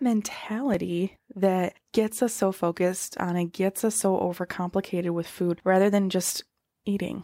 mentality that gets us so focused on it, gets us so overcomplicated with food rather than just eating.